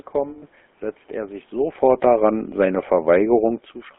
angekommen, setzt er sich sofort daran, seine Verweigerung zu